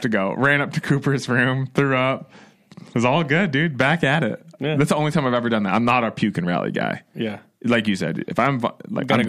to go. Ran up to Cooper's room, threw up. It was all good, dude. Back at it. Yeah. That's the only time I've ever done that. I'm not a puke and rally guy. Yeah. Like you said, if I'm like I'm go